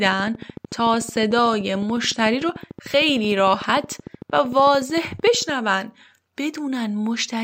میدن تا صدای مشتری رو خیلی راحت و واضح بشنون بدونن مشتری